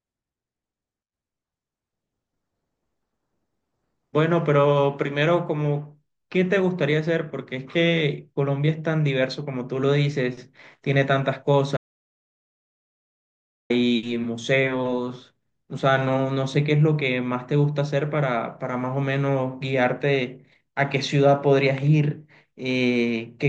Bueno, pero primero, como, ¿qué te gustaría hacer? Porque es que Colombia es tan diverso como tú lo dices, tiene tantas cosas, hay museos, o sea, no, no sé qué es lo que más te gusta hacer para, para más o menos guiarte a qué ciudad podrías ir, eh, qué